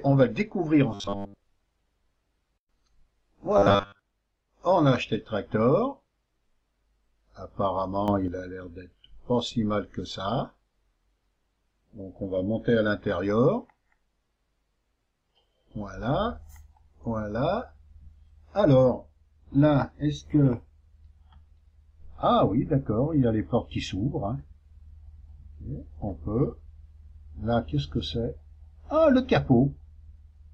on va le découvrir ensemble. Voilà, on a acheté le tractor, apparemment il a l'air d'être pas si mal que ça, donc on va monter à l'intérieur. Voilà. Voilà. Alors, là, est-ce que... Ah oui, d'accord, il y a les portes qui s'ouvrent. Hein. on peut. Là, qu'est-ce que c'est Ah, le capot.